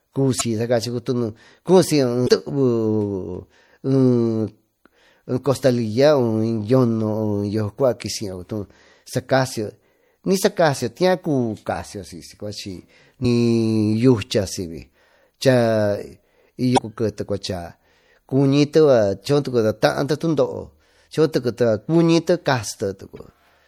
cuvisi cuusiyyo eteve e costaliya o yoko yosocua kisi siy yo sa casiyo ni sa casiyo tiñaa cubi casiyo ni yucha sy cha may tucu kete cuacha taate tundoo choo tucute yucua cuñito casite